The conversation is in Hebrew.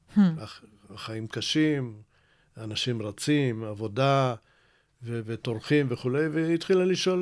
Hmm. החיים קשים, אנשים רצים, עבודה ו- וטורחים וכולי, והיא התחילה לשאול